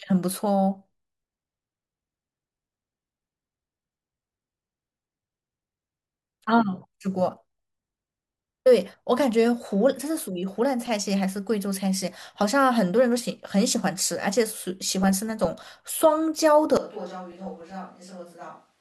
很不错哦，啊，吃过。对，我感觉湖这是属于湖南菜系还是贵州菜系，好像很多人都喜很喜欢吃，而且喜喜欢吃那种双椒的剁椒鱼头，我不知道你是否知道？